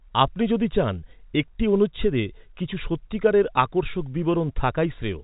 আপনি যদি চান একটি অনুচ্ছেদে কিছু সত্যিকারের আকর্ষক বিবরণ থাকাই শ্রেয়!